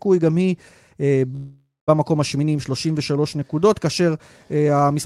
גם היא... אה, במקום השמיני עם 33 נקודות, כאשר אה,